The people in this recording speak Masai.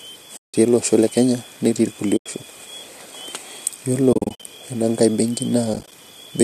natii ele osho lekenya netii irkulie oshon. Yiolo enankae benki naa